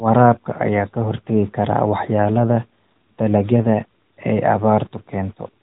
Waraabka ayaa ka hortagi kara waxyeelada dalagyada ay abaartu keento.